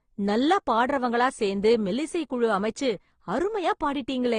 நல்லா பாடறவங்களா சேர்ந்து, மெல்லிசை குழு அமைச்சு அருமையா பாடிட்டீங்களே..